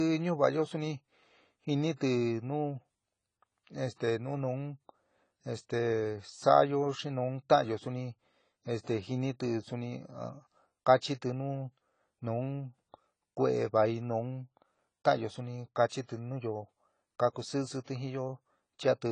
ñuvaayo suni jiniti nu este nu nuun este saayo xi nu taanyo suni este jiniti suni kachiti nu nu kuee vai nu tannyo suni kachiti nuyo kakusisiti jinyo chaati